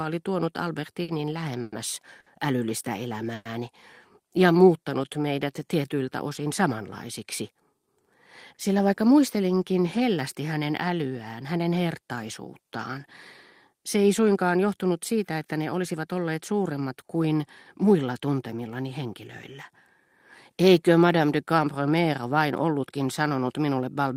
oli tuonut Albertinin lähemmäs älyllistä elämääni ja muuttanut meidät tietyiltä osin samanlaisiksi. Sillä vaikka muistelinkin hellästi hänen älyään, hänen hertaisuuttaan, se ei suinkaan johtunut siitä, että ne olisivat olleet suuremmat kuin muilla tuntemillani henkilöillä. Eikö Madame de Cambremer vain ollutkin sanonut minulle